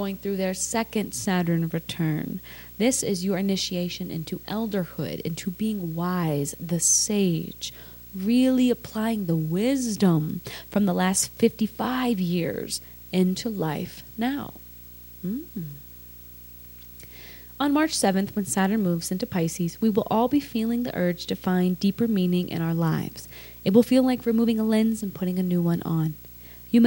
going through their second Saturn return. This is your initiation into elderhood, into being wise, the sage. Really applying the wisdom from the last 55 years into life now. Mm. On March 7th, when Saturn moves into Pisces, we will all be feeling the urge to find deeper meaning in our lives. It will feel like removing a lens and putting a new one on. You